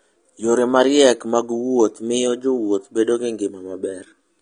Yore mariek mag wuoth miyo jowuoth bedo gi ngima maber.